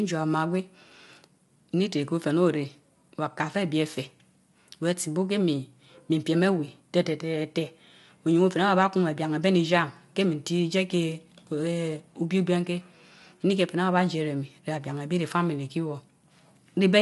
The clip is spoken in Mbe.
jo amaa gwi nni iterite ko feno a bie efer kde tsi buken xe voa ka Fe mipiem eve te te tee te oju te ne abian eben i Jean. kami a ba t ti ele ke One ce obi egwen ke. inika fe ne aba jie ne mi re abian ebi re family ki woor. Ribeti